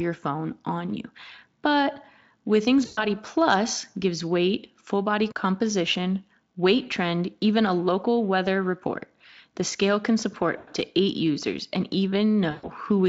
your phone on you. But Withings Body Plus gives weight, full body composition, weight trend, even a local weather report. The scale can support up to eight users and even know who